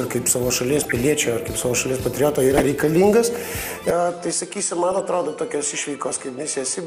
ir kaip savo šalies piliečio ar kaip savo šalies patrioto yra reikalingas, tai sakysim, man atrodo, tokios išvykos kaip misija